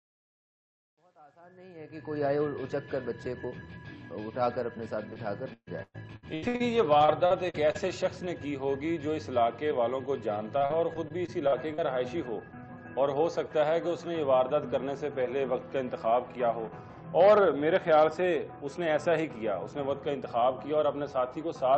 तो ये बात बहुत आसान नहीं है कि कोई आए और उचक कर बच्चे को उठाकर अपने साथ बिठा कर ले जाए इसीलिए ये वारदात एक ऐसे शख्स ने की होगी जो इस इलाके वालों को जानता है और ख़ुद भी इस इलाके का रहायशी हो और हो सकता है कि उसने ये वारदात करने से पहले वक्त का इंतखब किया हो और मेरे ख्याल से उसने ऐसा ही किया उसने वक्त का इंतखब किया और अपने साथी को साथ